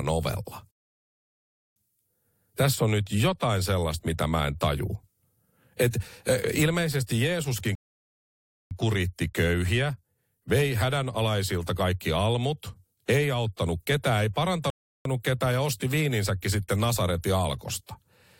ovella. Tässä on nyt jotain sellaista, mitä mä en taju. Et, ilmeisesti Jeesuskin kuritti köyhiä, vei hädänalaisilta kaikki almut, ei auttanut ketään, ei parantanut ketään ja osti viininsäkin sitten Nasaretin alkosta.